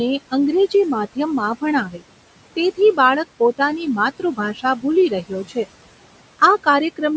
અંગ્રેજી માધ્યમમાં ભણાવે તેથી બાળક પોતાની માતૃભાષા ભૂલી રહ્યો છે. આ કાર્યક્રમની